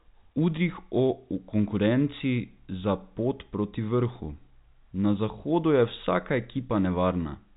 Udrih o konkurenci za pot proti vrhu: "Na zahodu je vsaka ekipa nevarna.